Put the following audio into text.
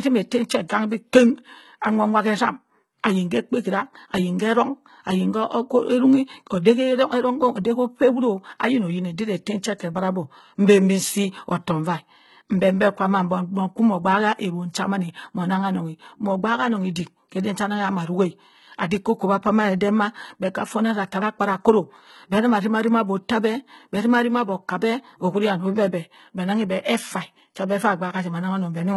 atumeh etem cho ekangha kangha bo kem anwo nwa heh esam ayinkeh ekpakara ayinkeh erong ayinkeh eronghu odey heh erongho odey epi eronghu ayino oyin chiren etem cho keh bura beh mbenbin nsi otokk nva mbembe kwamo omo keu meh ogbaak ha ewon cha amane onangha onenghe moh ogbaak aneng idik keh eden cha meh ana roghe adi kokop mba atam edem ma beh fona na kangha akpara akoro beh tima arimah boh oteh beh beh tima arima boh oka beh owuriyan mme beh beh enenghi beh effa cha gbaak oneng onung beh